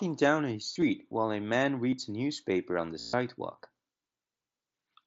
down a street while a man reads a newspaper on the sidewalk.